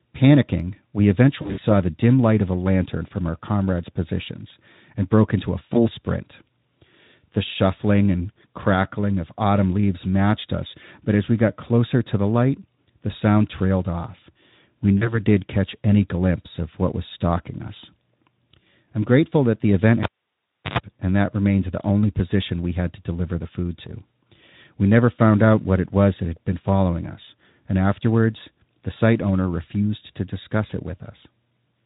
Panicking, we eventually saw the dim light of a lantern from our comrades' positions and broke into a full sprint. The shuffling and crackling of autumn leaves matched us, but as we got closer to the light, the sound trailed off. We did catch any glimpse of what was stalking us. I'm grateful that the event up, and that remained the only position we had to deliver the food to. We never found out what it was that had been following us, and afterwards, the site owner refused to discuss it with us.